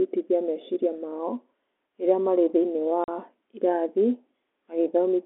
meciria maao rĩrĩa marĩ thĩiniĩ wa irathi magĩthomithio